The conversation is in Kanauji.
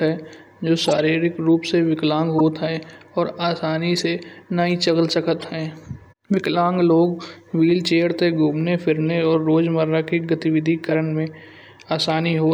है। जो शारीरिक रूप से विकलांग होता है और आसानी से नहीं चल सकत है। विकलांग लोग व्हीलचेयरते घूमने फिरने और रोज़मर्रा की गतिविधिकरण में आसान होत